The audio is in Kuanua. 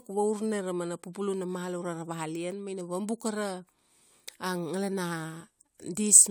vaur na ra mana pupulu na tava ura ra valian, ma ina vabuka ra ngalana dis